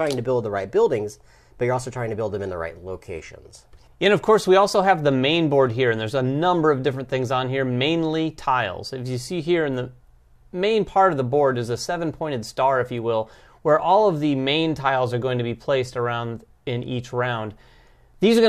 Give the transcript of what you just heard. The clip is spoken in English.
trying to build the right buildings, but you're also trying to build them in the right locations. And of course, we also have the main board here, and there's a number of different things on here, mainly tiles. As you see here in the main part of the board is a seven-pointed star, if you will, where all of the main tiles are going to be placed around in each round. These are going